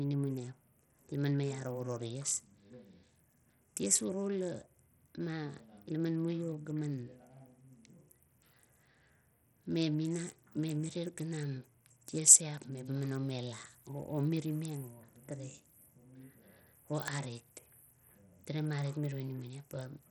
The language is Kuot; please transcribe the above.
inamaniap laman maiaro uro ties. Ties uro na laman muio gaman, memirer ganam tieslap laba man omela, omirmeng, orait tale marit mire inamaniap. Pa